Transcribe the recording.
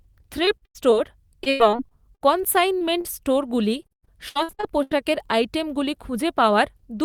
thrift store এবং consignment স্টোরগুলি সস্তা পোশাকের আইটেমগুলি খুঁজে পাওয়ার